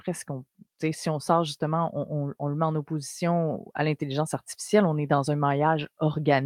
presque, si on sort justement, on, on, le met en opposition à l'intelligence artificielle, on est dans un maillage organique